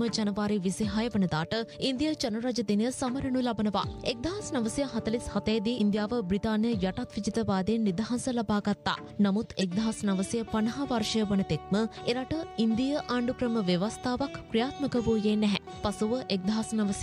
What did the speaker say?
ජනවාරි විසි හයවනදාට ඉන්දිය ජනරජදිනය සමරණු ලබනවා. එක්දහස් නවසය හතලිස් හතේදී ඉන්දියාව බ්‍රතාානය යටත් විජිතවාදයෙන් නිදහස ලබාගත්තා. නමුත් එක්දහස් නවසය පණහ වර්ෂය වනතෙක්ම එරට ඉන්දිය ආණ්ඩුක්‍රම ව්‍යවස්ථාවක් ක්‍රියාත්මක වූයේ නැහැ. පසුව එක්දහස් නවසය